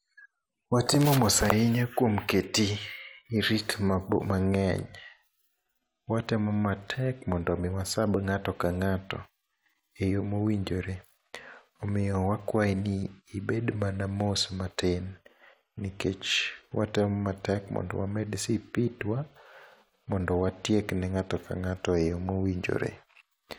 Watimo mos ahinya kuom keti, irit mangény. Watemo matek mondo omi wa serve ngáto ka ngáto e yo mowinjore. Omiyo wakwayi ni ibed mana mos matin. Nikech watemo matek mondo wamed speed wa, mondo watiek ne ngáto ka ng'ato e yo mowinjore.